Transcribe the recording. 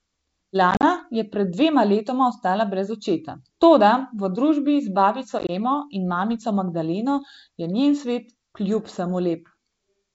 Lana je pred dvema letoma ostala brez očeta, toda v družbi z babico Emo in mamico Magdaleno je njen svet kljub vsemu lep.